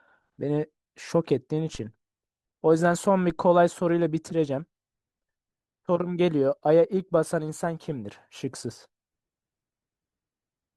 beni şok ettiğin için. O yüzden son bir kolay soruyla bitireceğim. Sorum geliyor. Ay'a ilk basan insan kimdir? Şıksız.